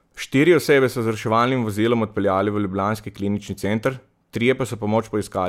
Štiri osebe so z reševalnim vozilom odpeljali v ljubljanski klinični center, trije pa so pomoč poiskali